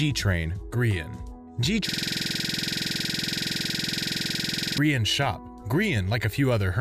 G-Train, Grian G-Train Grian's shop. Grian, like a few other